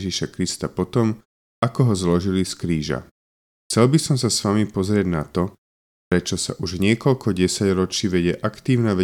Ježiša Krista potom, ako ho zložili z kríža. Chcel by som sa s vami pozrieť na to, prečo sa už niekoľko desaťročí vedie aktívna